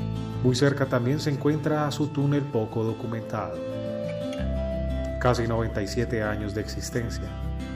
Muy cerca también se encuentra su túnel poco documentado. Casi 97 años de existencia.